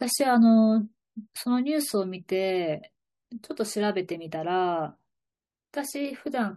私、あの、そのニュースを見て、ちょっと調べてみたら、私、普段